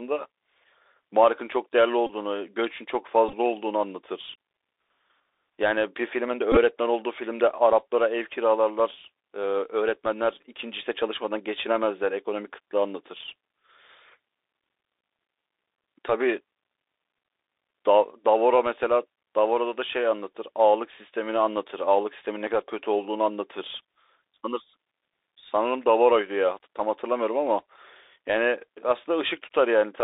aslında markın çok değerli olduğunu, göçün çok fazla olduğunu anlatır. Yani bir filmin de öğretmen olduğu filmde Araplara ev kiralarlar. Ee, öğretmenler ikinci işte çalışmadan geçinemezler. Ekonomik kıtlığı anlatır. Tabii Da- Davoro mesela Davoro'da da şey anlatır. Ağalık sistemini anlatır. Ağalık sistemin ne kadar kötü olduğunu anlatır. Sanır, sanırım Davoro'ydu ya. Hat- Tam hatırlamıyorum ama yani aslında ışık tutar yani